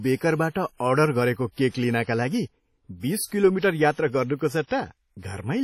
बेकरबाट order गरेको cake लिनाका लागि बिस किलोमिटर यात्रा गर्नुको सट्टा घरमा